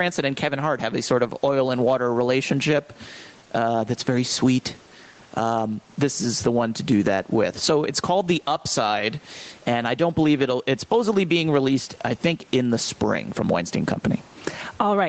Cranston and Kevin Hart have a sort of oil and water relationship uh, that's very sweet, um, this is the one to do that with. So it's called The Upside, and I don't believe it'll. It's supposedly being released, I think, in the spring from Weinstein Company. All right.